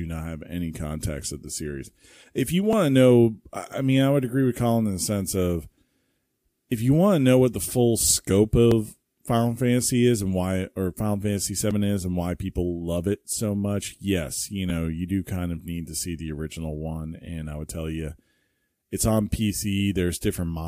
not have any context of the series. If you want to know, I mean, I would agree with Colin in the sense of if you want to know what the full scope of Final Fantasy is and why, or Final Fantasy VII is and why people love it so much, yes, you know, you do kind of need to see the original one. And I would tell you, it's on PC. There's different mods